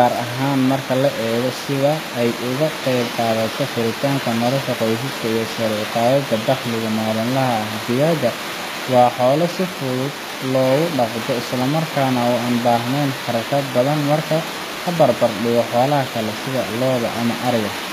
gaar ahaan marka la eego sida ay uga qayb qaadato koritaanka nolosha qoyska iyo sare u qaadidda dakhliga maalinlaha ah digaaga waa xoolo si fudud loo dhaqdo islamarkaana aan u baahnayn kharash badan marka la barbardhigo xoolaha kale sida lo’da ama ariga